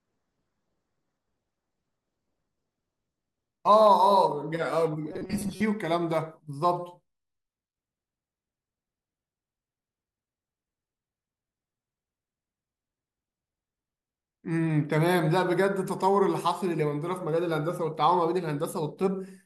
اه اه الاي سي جي والكلام ده بالظبط امم تمام لا بجد التطور اللي حاصل اليومين دول في مجال الهندسه والتعاون ما بين الهندسه والطب